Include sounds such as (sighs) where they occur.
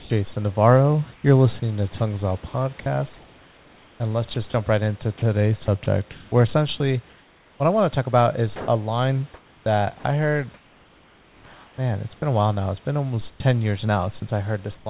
Jason Navarro. You're listening to Tongues Out Podcast. And let's just jump right into today's subject, where essentially what I want to talk about is a line that I heard. (sighs) Man, it's been a while now. It's been almost 10 years now since I heard this